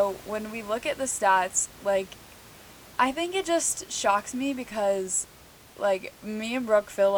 so when we look at the stats, like I think it just shocks me because like me and Brooke feel